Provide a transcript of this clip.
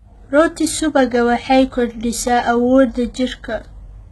Rooti subagga waxay kordhisaa awoodda jidhka.